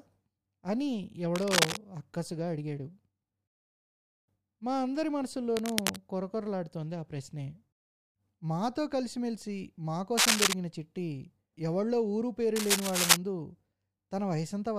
అని ఎవడో అక్కసుగా అడిగాడు మా అందరి మనసుల్లోనూ కొరకొరలాడుతోంది ఆ ప్రశ్నే మాతో కలిసిమెలిసి మా కోసం పెరిగిన చిట్టి ఎవళ్ళో ఊరు పేరు లేని వాళ్ళ ముందు తన వయసంతా